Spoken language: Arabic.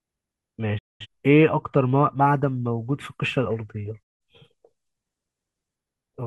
ماشي ايه أكتر مع- معدن موجود في القشرة الأرضية؟